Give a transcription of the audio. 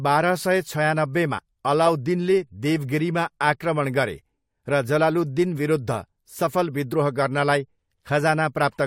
बाह्र सय छयानब्बेमा, अलाउद्दिनले देवगिरीमा आक्रमण गरे, र जलालुद्दिनविरुद्ध सफल विद्रोह गर्नलाई खजाना प्राप्त